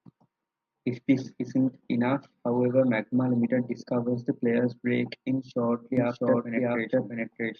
If this isn't enough, however, Magma Limited discovers the player's break-in shortly after penetration.